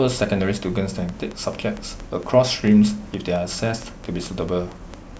secondary students can take subjects across streams if they are assessed to be suitable